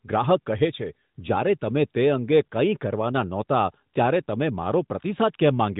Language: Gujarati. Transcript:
ગ્રાહક કહે છે, જ્યારે તમે તે અંગે કંઈ કરવાના નહોતા ત્યારે તમે મારો પ્રતિસાદ કેમ માંગ્યો?